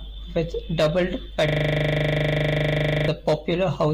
with doubled-petaled a popular